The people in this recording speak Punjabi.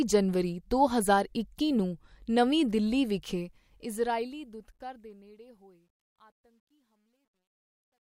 ਜਨਵਰੀ ਦੋ ਹਜ਼ਾਰ ਇੱਕੀ ਨੂੰ ਨਵੀਂ ਦਿੱਲੀ ਵਿਖੇ ਇਜ਼ਰਾਈਲੀ ਦੂਤਘਰ ਦੇ ਨੇੜੇ ਹੋਏ ਆਤੰਕੀ ਹਮਲੇ ਦੀ